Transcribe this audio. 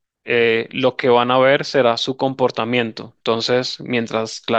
eh, lo que van a ver será su comportamiento. Entonces, mientras,